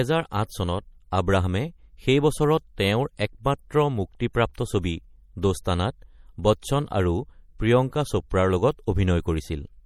২০০৮ চনত আব্ৰাহামে সেই বছৰত তেওঁৰ একমাত্ৰ মুক্তিপ্ৰাপ্ত ছবি ‘দোস্তানা’ত বচ্চন আৰু প্ৰিয়ংকা চোপ্ৰাৰ লগত অভিনয় কৰিছিল।